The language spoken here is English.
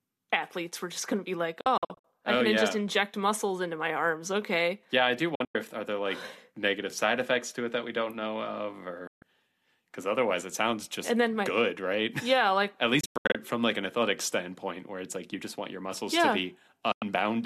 athletes were just going to be like, oh, I oh, can yeah. just inject muscles into my arms. Okay. Yeah, I do wonder if are there like negative side effects to it that we don't know of, or because otherwise it sounds just and then my, good, right? Yeah, like at least for from like an athletic standpoint, where it's like you just want your muscles yeah. to be unbounded.